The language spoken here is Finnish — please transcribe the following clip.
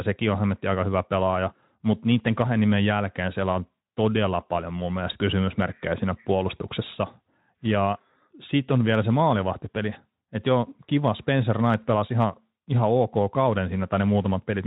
sekin on hemmetti aika hyvä pelaaja, mutta niiden kahden nimen jälkeen siellä on todella paljon mun mielestä kysymysmerkkejä siinä puolustuksessa. Ja sitten on vielä se maalivahtipeli. Että joo, kiva, Spencer Knight pelasi ihan, ihan ok kauden siinä, tai ne muutamat pelit,